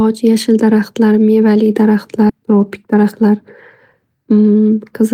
yashil daraxtlar, mevali daraxtlar, tropik daraxtlar,